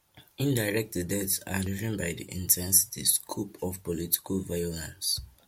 Indirect deaths are driven by the intensity and scope of political violence.